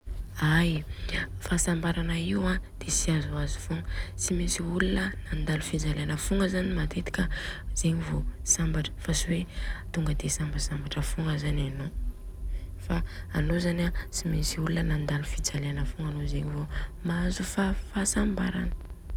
Ai, fahasambarana io an de tsy azoazo fogna. Tsy mentsy olona nandalo fijalina fogna matetika zegny vô sambatra, fa tsy hoe tonga de sambasambatra fogna zany anô. Fa anô zany an tsy mentsy olona nandalo fijalina fogna anô zegny vô mahazo fahasambarana.